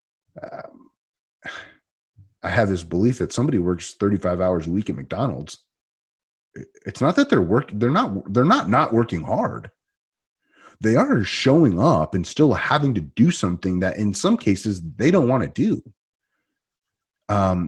um, I have this belief that somebody works 35 hours a week at McDonald's. It's not that they're work they're not they're not not working hard. They are showing up and still having to do something that in some cases they don't want to do. Um